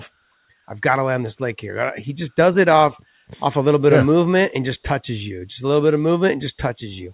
I've got to land this leg here. He just does it off off a little bit yeah. of movement and just touches you. Just a little bit of movement and just touches you.